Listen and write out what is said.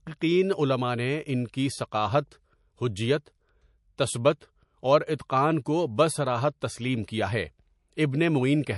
محققین علماء نے ان کی ثقاہت، حجیت، تثبت اوراتقان کو بصراحت تسلیم کیا ہے، ابن معین